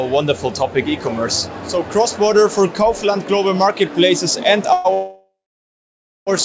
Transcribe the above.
wonderful topic e-commerce. So cross-border for Kaufland global marketplaces and our